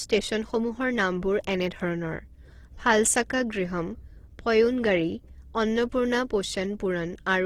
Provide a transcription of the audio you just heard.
ষ্টেচনসমূহৰ নামবোৰ এনেধৰণৰ ফালশাকা গৃহম পয়োনগাৰী অন্নপূৰ্ণা পোষণ পূৰণ আৰু